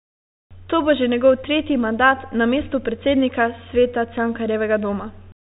To bo že njegov tretji mandat na mestu predsednika sveta Cankarjevega doma.